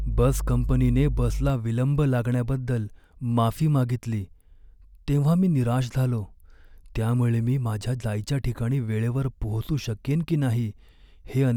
बस कंपनीने बसला विलंब लागण्याबद्दल माफी मागितली तेव्हा मी निराश झालो, त्यामुळे मी माझ्या जायच्या ठिकाणी वेळेवर पोहोचू शकेन की नाही हे